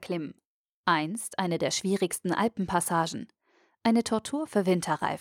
erklimmen. Einst eine der schwierigsten Alpenpassagen. Eine Tortur für Winterreifen.